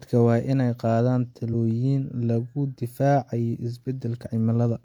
Dadka waa in ay qaadaan tallaabooyin lagu difaacayo isbedelka cimilada.